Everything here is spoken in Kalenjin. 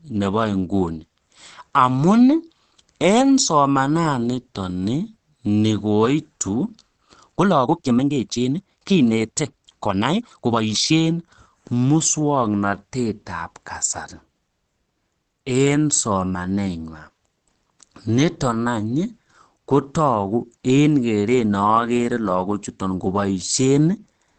Nebo inguni amun en somananiton nikoitu ko lagok chemengechen kinete konai kobaishen muswaknatet ab kasari en somanywan niton any kotagu en olakere lagok chuton kobaishen